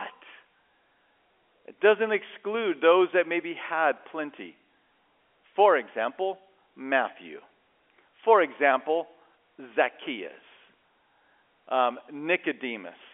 But it doesn't exclude those that maybe had plenty. For example, Matthew. For example, Zacchaeus, um, Nicodemus.